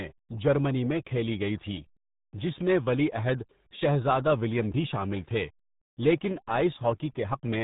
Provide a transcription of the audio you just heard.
جرمنی میں کھیلی گئی تھی، جس میں ولی عہد شہزادہ ولہیم بھی شامل تھے، لیکن آئس ہاکی کے حق میں